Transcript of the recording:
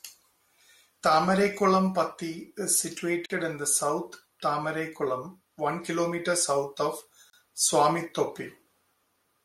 Thamaraikulam Pathi is situated in the South Thamaraikulam, one kilometer south of Swamithoppe.